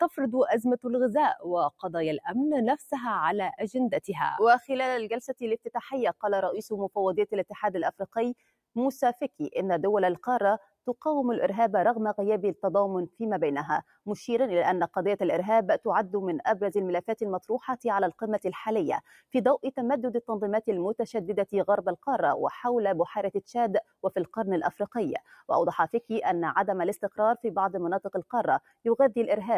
تفرض أزمة الغذاء وقضايا الأمن نفسها على أجندتها وخلال الجلسة الافتتاحية قال رئيس مفوضية الاتحاد الأفريقي موسى فكي أن دول القارة تقاوم الإرهاب رغم غياب التضامن فيما بينها مشيرا إلى أن قضية الإرهاب تعد من أبرز الملفات المطروحة على القمة الحالية في ضوء تمدد التنظيمات المتشددة غرب القارة وحول بحيرة تشاد وفي القرن الأفريقي وأوضح فيكي أن عدم الاستقرار في بعض مناطق القارة يغذي الإرهاب